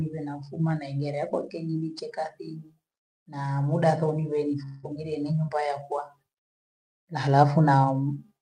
we nafsuma naengelea kokeni niche kafini na mudakomu lielfumbili ni mpakwa, halafu na